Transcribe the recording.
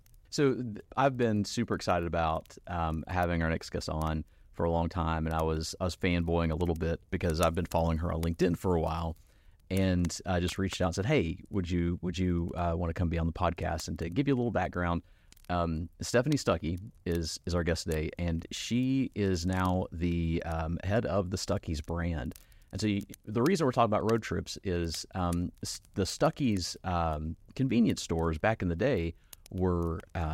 So I've been super excited about um, having our next guest on for a long time, and I was I was fanboying a little bit because I've been following her on LinkedIn for a while, and I just reached out and said, "Hey, would you would you uh, want to come be on the podcast?" And to give you a little background, um, Stephanie Stuckey is is our guest today, and she is now the um, head of the Stuckey's brand, and so you, the reason we're talking about road trips is um, the Stuckey's um, convenience stores back in the day were uh,